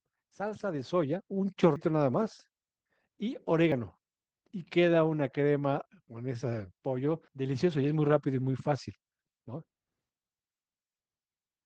salsa de soya, un chorrito nada más, y orégano. Y queda una crema con ese pollo delicioso y es muy rápido y muy fácil, ¿no?